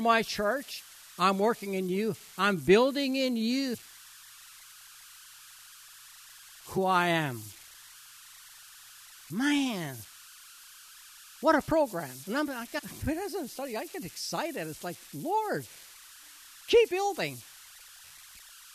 my church. I'm working in you. I'm building in you who I am. Man, what a program. And I'm like, I, as I'm studying, I get excited. It's like, Lord, keep building.